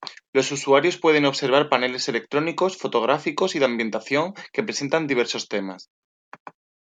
Los usuarios pueden observar paneles electrónicos, fotográficos y de ambientación, que presentan diversos temas.